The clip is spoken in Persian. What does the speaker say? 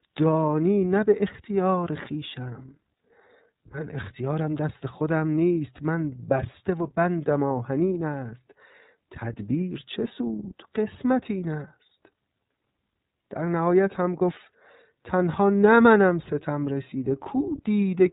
دانی نه به اختیار خیشم من اختیارم دست خودم نیست من بسته و بندم آهنین است تدبیر چه سود قسمت این است در نهایت هم گفت تنها نه منم ستم رسیده کو دیده